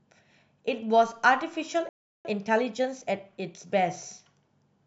it was artificial intelligence at its best